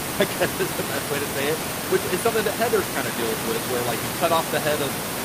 I guess is the best way to say it, which is something that Heathers kind of deals with, where like you cut off the head of